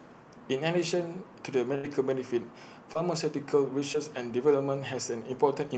in addition to the medical benefit pharmaceutical research and development has an important